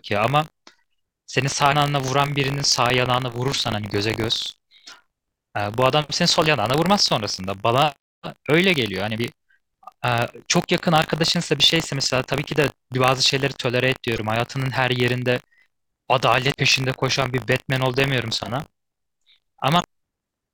ki? Ama senin sağ yanağına vuran birinin sağ yanağına vurursan hani göze göz. e, bu adam senin sol yanağına vurmaz sonrasında. Bana öyle geliyor. Hani bir e, çok yakın arkadaşınsa bir şeyse mesela tabii ki de bazı şeyleri tolere et diyorum. Hayatının her yerinde adalet peşinde koşan bir Batman ol demiyorum sana. Ama